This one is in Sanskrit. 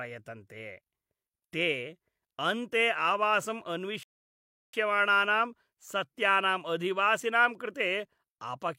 प्रयतन्ते, ते अन्ते आवासम् अन्विष्यमाणानां सत्यानाम् अधिवासिनां कृते